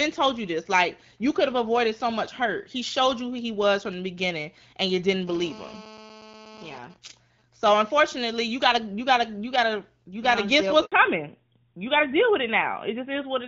been told you this. Like, you could have avoided so much hurt. He showed you who he was from the beginning and you didn't believe him. Yeah. So unfortunately, you gotta you gotta you gotta you gotta you guess what's coming. You gotta deal with it now. It just is what it